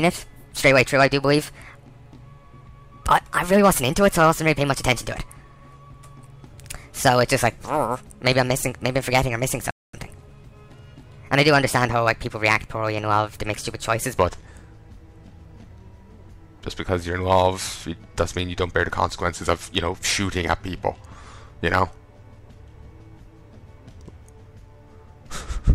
it. straight away true, I do believe. But I really wasn't into it, so I wasn't really paying much attention to it. So it's just like, maybe I'm missing, maybe I'm forgetting or missing something. And I do understand how like people react poorly in love, they make stupid choices, but just because you're in love, it doesn't mean you don't bear the consequences of, you know, shooting at people. You know?